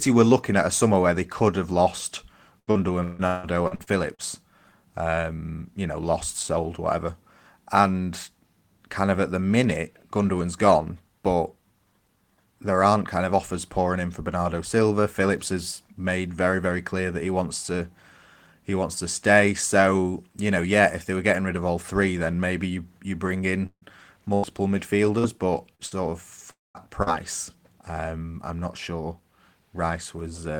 were looking at a summer where they could have lost Gundo and Bernardo and Phillips. Um, you know, lost, sold, whatever. And kind of at the minute, Gundogan's gone, but there aren't kind of offers pouring in for Bernardo Silva. Phillips has made very very clear that he wants to he wants to stay. So you know, yeah, if they were getting rid of all three, then maybe you you bring in multiple midfielders, but sort of for that price, um, I'm not sure Rice was